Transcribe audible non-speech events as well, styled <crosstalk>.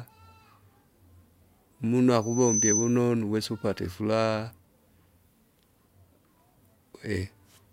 <noise> umunu akuvombie vunonu uwese upate ifuraha.